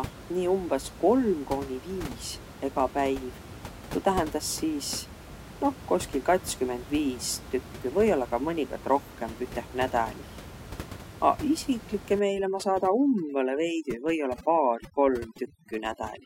nii umbõs kolm kooniq viis egä päiv. Tuu tähendäs siis noh koskil katskümmend viis tükkü, või-ollaq ka mõnikõrd rohkõmb üteh nädälih. Aq isiklikke meile ma saada umbõlõ veidüq, või-ollaq paar-kolm tükkü nädälih.